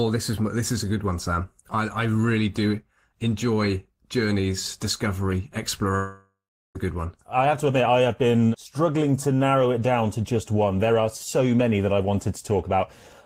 this is this is a good one, Sam. I, I really do enjoy journeys, discovery, exploration. good one. I have to admit, I have been struggling to narrow it down to just one. There are so many that I wanted to talk about.